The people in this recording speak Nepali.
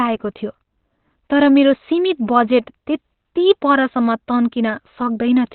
रुचाएको थियो, तर मेरो सीमित बजेट त्यति परसम्म तन्किन सक्दैन